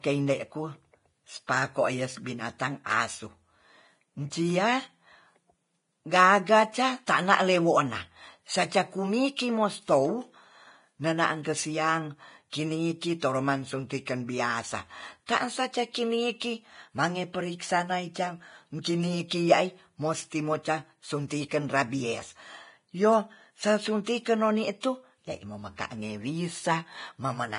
okeinde ku spako yes binatang asu kuncia gagaca tana le wonra seca kumiki mo stou nena kasiang kini'i kitoloman suntikan biasa tan'sa tasa nieki mange periksan nae cam mukini kia'i musti mo ca suntiken rabies yo so suntiken noni tu te momeka nge wisa mamana-mana